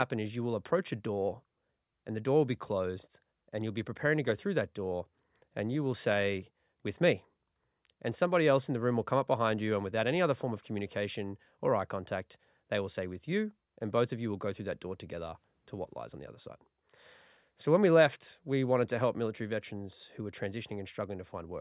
happen is you will approach a door and the door will be closed and you'll be preparing to go through that door and you will say, with me, and somebody else in the room will come up behind you and without any other form of communication or eye contact, they will say with you, and both of you will go through that door together to what lies on the other side. So when we left, we wanted to help military veterans who were transitioning and struggling to find